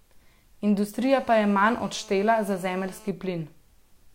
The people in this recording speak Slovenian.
Industrija pa je manj odštela za zemeljski plin.